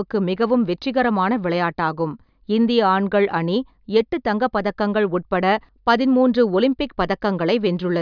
மிகவும் வெற்றிகரமான விளையாட்டாகும், இந்திய ஆண்கள் அணி எட்டு தங்கப் பதக்கங்கள் உட்பட பதின்மூன்று ஒலிம்பிக் பதக்கங்களை வென்றுள்ளது.